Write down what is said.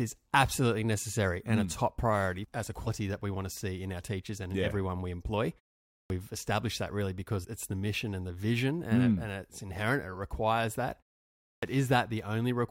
is absolutely necessary and mm. a top priority as a quality that we want to see in our teachers and in yeah. everyone we employ. we've established that really because it's the mission and the vision and, uh, mm. it, and it's inherent, it requires that. but is that the only